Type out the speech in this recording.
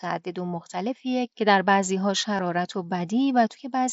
متعدد و مختلفیه که در بعضیها شرارت و بدی و توی بعضیها